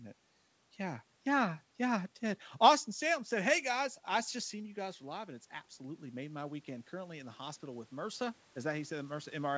it? Yeah, yeah, yeah, it did. Austin Salem said, "Hey guys, I just seen you guys live, and it's absolutely made my weekend. Currently in the hospital with MRSA. Is that he said MRSA? MRSA?